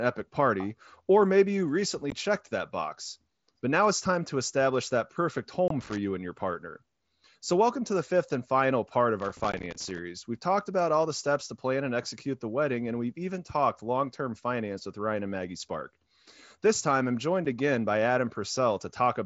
epic party, or maybe you recently checked that box. But now it's time to establish that perfect home for you and your partner. So, welcome to the fifth and final part of our finance series. We've talked about all the steps to plan and execute the wedding, and we've even talked long term finance with Ryan and Maggie Spark. This time, I'm joined again by Adam Purcell to talk